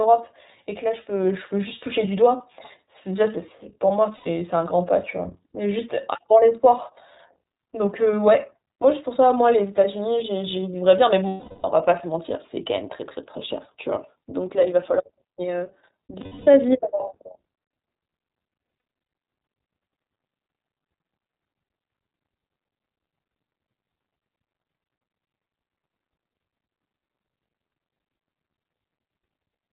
Europe et que là je peux je peux juste toucher du doigt. C'est déjà c'est c'est- pour moi c'est c'est un grand pas, tu vois. Et Juste avoir l'espoir. Donc, euh, ouais. Moi, je- pour ça, moi, les États-Unis, j'y j'y vivrais bien. Mais bon, on va pas se mentir, c'est quand même très, très, très cher, tu vois. Donc là, il Oui. va falloir gagner, euh, bien sa vie.